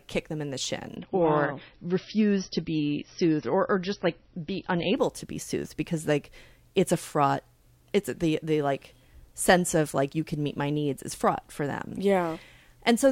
kick them in the shin or wow. refuse to be soothed or, or just like be unable to be soothed because like it's a fraught it's the the like sense of like you can meet my needs is fraught for them yeah and so